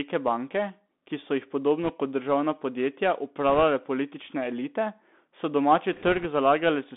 velike banke, ki so jih podobno kot državna podjetja upravljale politične elite, so domači trg zalagale s